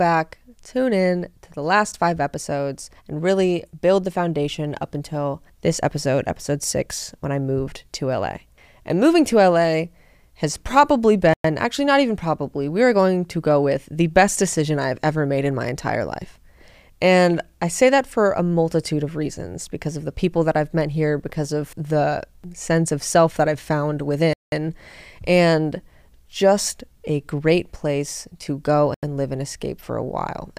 back, tune in to the last five episodes, and really build the foundation up until this episode, episode six, when I moved to LA. And moving to LA has probably been, actually, not even probably, we are going to go with the best decision I have ever made in my entire life. And I say that for a multitude of reasons because of the people that I've met here, because of the sense of self that I've found within. And just a great place to go and live and escape for a while.